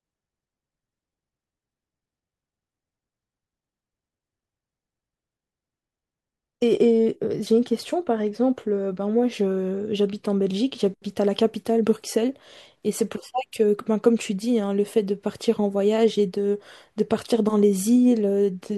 Et, et, euh, j'ai une question, par exemple, euh, ben moi je, j'habite en Belgique, j'habite à la capitale Bruxelles, et c'est pour ça que, ben, comme tu dis, hein, le fait de partir en voyage et de, de partir dans les îles, euh, de,